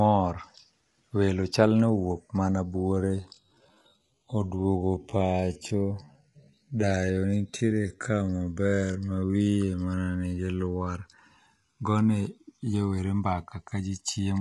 Gimor. Welo chal ni owuok mana buore, oduogo pacho. Dayo nitiere ka maber, ma wiye mana nigi lwar, gone rowere mbaka ka ji chiemo.